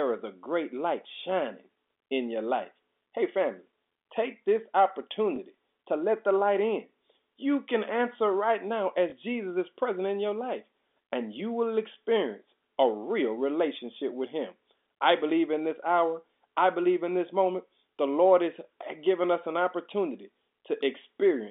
there is a great light shining in your life. Hey, family, take this opportunity to let the light in. You can answer right now as Jesus is present in your life, and you will experience a real relationship with Him. I believe in this hour, I believe in this moment, the Lord is giving us an opportunity to experience